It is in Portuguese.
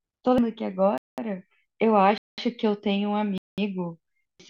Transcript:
Tô lembrando aqui agora, eu acho que eu tenho um amigo se